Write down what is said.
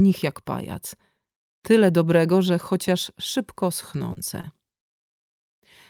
nich jak pajac. Tyle dobrego, że chociaż szybko schnące.